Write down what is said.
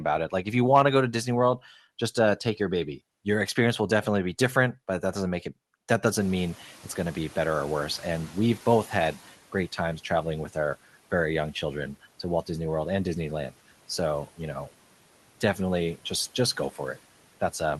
about it. Like, if you want to go to Disney World, just uh, take your baby. Your experience will definitely be different, but that doesn't make it, that doesn't mean it's going to be better or worse. And we've both had great times traveling with our very young children to Walt Disney World and Disneyland. So, you know, definitely just, just go for it. That's uh,